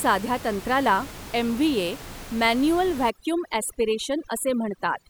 साध्या तंत्राला MVA manual vacuum aspiration असे म्हणतात.